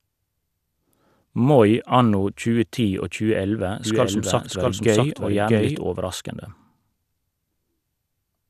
Moi anno 2010 og 2011 skal som sagt være gøy, og gjerne litt overraskende.